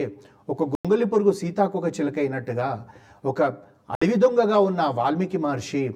ఒక గొంగలి పొరుగు సీతాకొక చిలకైనట్టుగా ఒక అడవి దొంగగా ఉన్న వాల్మీకి మహర్షి